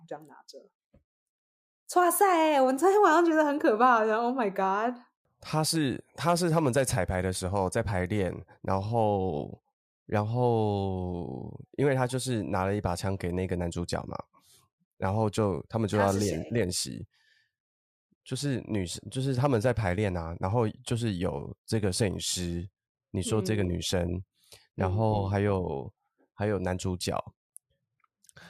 这样拿着。哇塞！我昨天晚上觉得很可怕，然后 Oh my God！他是他是他们在彩排的时候在排练，然后然后因为他就是拿了一把枪给那个男主角嘛，然后就他们就要练练习，就是女生就是他们在排练啊，然后就是有这个摄影师，你说这个女生，然后还有还有男主角。